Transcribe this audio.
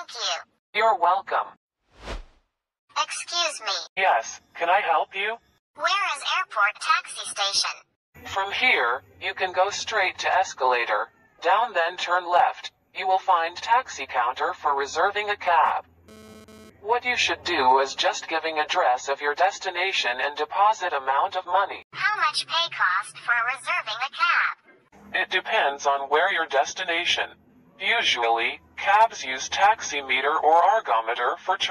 you. You're welcome. Excuse me. Yes, can I help you? Where is Airport Taxi Station? From here, you can go straight to escalator, down then turn left. You will find taxi counter for reserving a cab. What you should do is just giving address of your destination and deposit amount of money. How much pay cost for reserving a cab? It depends on where your destination. Usually, cabs use taximeter or argometer for